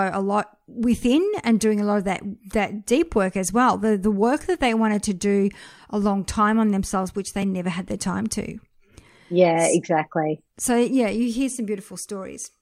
a lot within and doing a lot of that, that deep work as well. The, the work that they wanted to do a long time on themselves, which they never had the time to. Yeah, exactly. So, yeah, you hear some beautiful stories.